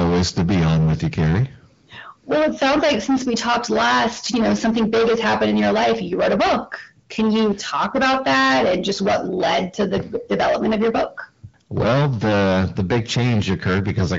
always to be on with you, Carrie. Well, it sounds like since we talked last, you know, something big has happened in your life. You wrote a book. Can you talk about that and just what led to the development of your book? Well, the the big change occurred because I